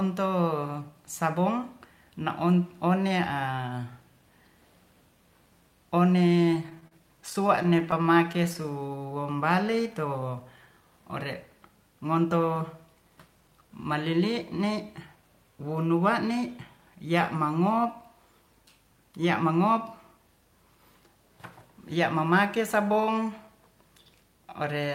sabong na'one'a one sua'ne pamake su wombale to ore'monto maliline' wonu wa'ne ya'mangop- yamamake sabong ore